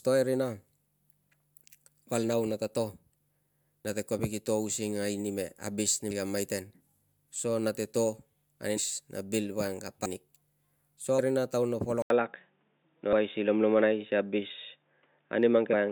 to e rina val nau nata to. Nate kovek i to usingai ani me abis ani sikei a maiten, so nate to ani abis abil voiang ka pakangai nig. So rina taun no polok alak, no angkuai si lomlomonai si abis ani mang ke voiang